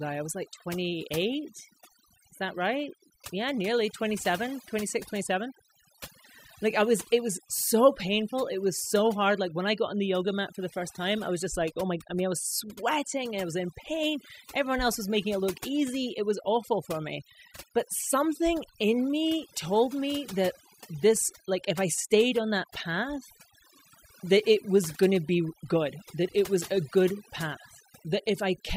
I? I was like 28. Is that right? Yeah, nearly 27, 26, 27. Like I was, it was so painful. It was so hard. Like when I got on the yoga mat for the first time, I was just like, oh my, I mean, I was sweating and I was in pain. Everyone else was making it look easy. It was awful for me. But something in me told me that this, like if I stayed on that path, that it was going to be good, that it was a good path that if I